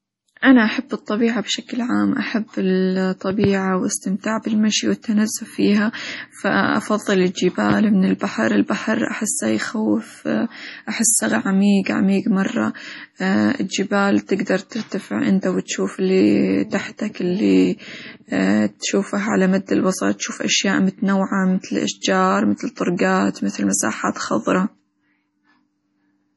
أنا أحب الطبيعة بشكل عام، أحب الطبيعة والاستمتاع بالمشي، والتنزه فيها، فأفظل الجبال من البحر، البحر أحسه يخوف، أحسه عميق عميق مرة، الجبال تقدر ترتفع انت، وتشوف اللي تحتك اللي تشوفه على مد البصر، تشوف أشياء متنوعة متل الأشجار، متل الطرقات مثل مساحات خظراء.